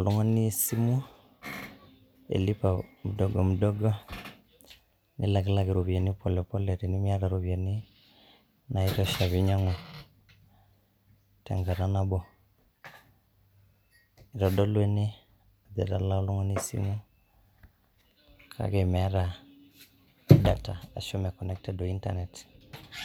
oltung'ani esimu elipa mudogo mudogo nilak kilak oltung'ani pole pole tenimiata iropiyiani naa eitusha pee einyiang'u teng'ata nabo. Eitodolu ene ajo etalaa oltung'ani esimu kake meeta data ashu Maa connected ointanet